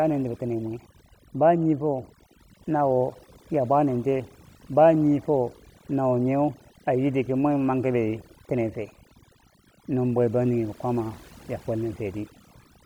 aywanen ti bitinemwe ba nii fo na chia bwa nen tiye bani fo nawo nyeu ayitiki mwe mwi manki bitine fe non bwebangjinghe kwaama fiya fwelnen feri,